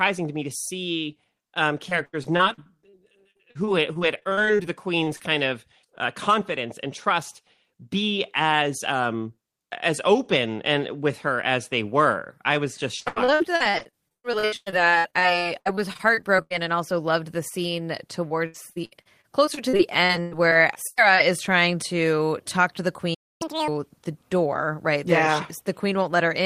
surprising to me to see um, characters not who had, who had earned the queen's kind of uh, confidence and trust be as um, as open and with her as they were. I was just shocked. I loved that. In relation to that, I I was heartbroken and also loved the scene towards the closer to the end where Sarah is trying to talk to the queen through the door, right? Yeah. She, the queen won't let her